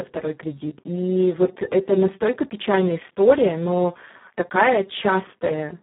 второй кредит. И вот это настолько печальная история, но такая частая,